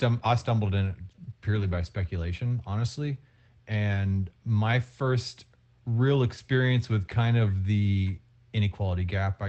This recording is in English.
stum- I stumbled in it purely by speculation, honestly, and my first real experience with kind of the inequality gap, I